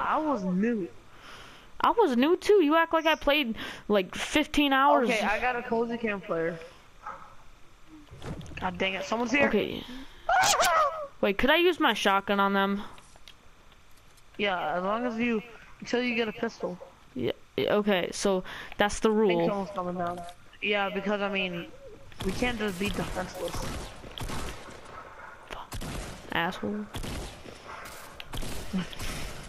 I was new. I was new too. You act like I played like 15 hours. Okay, I got a cozy cam player. God dang it, someone's here. Okay. Wait, could I use my shotgun on them? Yeah, as long as you until you get a pistol. Yeah. Okay, so that's the rule. Yeah, because I mean, we can't just be defenseless. Fuck. Asshole.